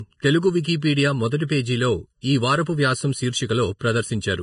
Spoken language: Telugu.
తెలుగు వికీపీడియా మొదటి పేజీలో ఈవారపు వ్యాసం శీర్షికలో ప్రదర్శించారు.